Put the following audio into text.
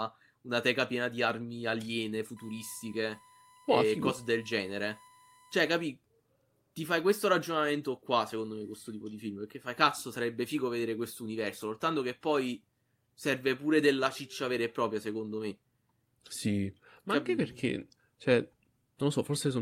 una teca piena di armi aliene, futuristiche oh, e figo. cose del genere. Cioè, capi, ti fai questo ragionamento qua, secondo me, questo tipo di film, perché fai cazzo, sarebbe figo vedere questo universo, soltanto che poi serve pure della ciccia vera e propria, secondo me. Sì, ma Cap- cioè, anche perché, cioè, non lo so, forse sono